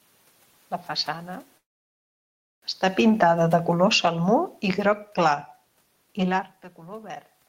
La façana està pintada de color salmó i groc clar, i l'arc de color verd.